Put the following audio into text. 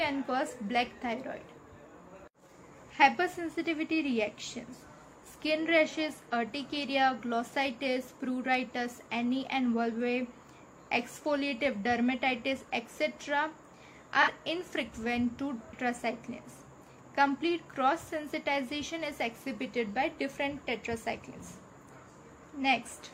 can cause black thyroid. Hypersensitivity reactions skin rashes, urticaria, glossitis, pruritus, ani and vulvae, exfoliative dermatitis, etc are infrequent to tetracyclines. Complete cross sensitization is exhibited by different tetracyclines. Next,